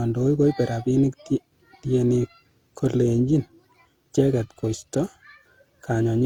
kondoik koibe rabinik tienik kolenyin icheget koisto kanyonyet